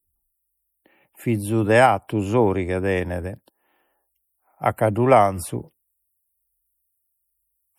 fizu de s'attu, sorighe tenet. A caddu lanzu,